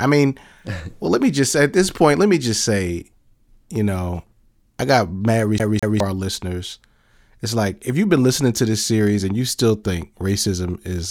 I mean, well, let me just at this point, let me just say, you know, I got mad respect for our listeners. It's like if you've been listening to this series and you still think racism is